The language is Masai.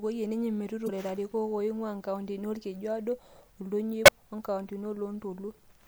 ninye metutumore larikok oingua inkauntini Olkejuado, Oldonyio o nkauntini oloontoluo.